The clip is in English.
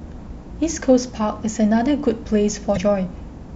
East Coast Park is another good place for enjoy